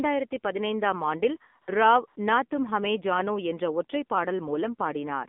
இரண்டாயிரத்தி பதினைந்தாம் ஆண்டில், ராவ் "நா தும் ஹ்யூமின் ஜானோ" என்ற ஒற்றைப்பாடல் மூலம் பாடினார்.